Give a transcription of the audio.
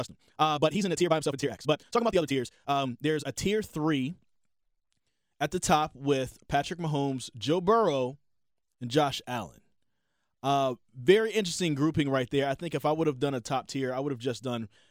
trust him. Uh, but he's in a tier by himself in tier X. But talking about the other tiers, um, there's a tier three at the top with Patrick Mahomes, Joe Burrow, and Josh Allen. Uh, very interesting grouping right there. I think if I would have done a top tier, I would have just done